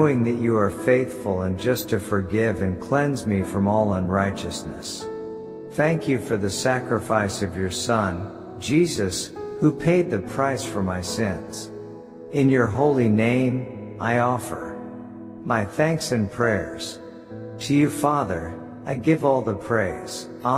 that you are faithful and just to forgive and cleanse me from all unrighteousness. Thank you for the sacrifice of your Son, Jesus, who paid the price for my sins. In your holy name, I offer my thanks and prayers to you, Father, I give all the praise,